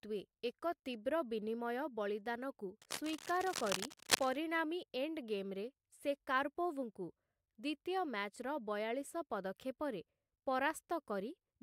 ଏକ ତୀବ୍ର ବିନିମୟ ବଳିଦାନକୁ ସ୍ୱୀକାର କରି ପରିଣାମୀ ଏଣ୍ଡ ଗେମ୍‌ରେ ସେ, କାରପୋଭ୍‌ଙ୍କୁ ଦ୍ୱିତୀୟ ମ୍ୟାଚ୍‌ର ବୟାଳିଶ ପଦକ୍ଷେପରେ ପରାସ୍ତ କରି